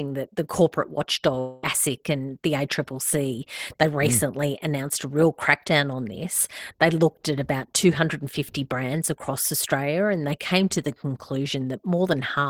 that the corporate watchdogs, ASIC and the ACCC, they mm. recently mm. announced a real crackdown on this. They looked at about 250 brands across Australia and they came to the conclusion that more than